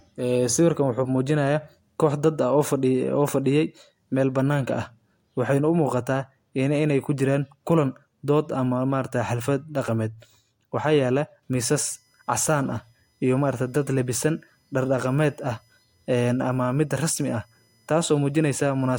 ayaa soo dhow, waana xilli farxad iyo isbeddel leh, dadkuna waxay raadinayaan fursado wanaagsan oo ay ku helaan alaab tayo leh qiimo dhimis la yaab leh. Dukaamada waaweyn iyo kuwa yaryarba waxay soo bandhigayaan iib weyn oo sanadka cusub, taasoo ka dhigaysa mid